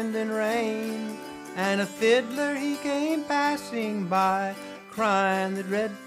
and rain. And a fiddler he came passing by, crying the dreadful